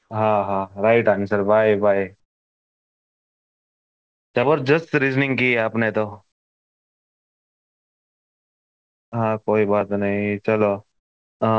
हाँ हाँ right answer भाई भाई जबरदस्त रीजनिंग की है आपने तो हाँ कोई बात नहीं चलो अ,